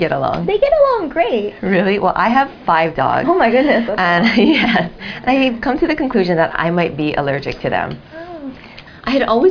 get along? They get along great. Really? Well, I have five dogs. Oh my goodness. and yes, I've come to the conclusion that I might be allergic to them. Oh. I had always